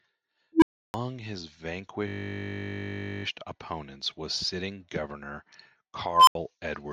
Among his vanquished opponents was sitting Governor Carl Edward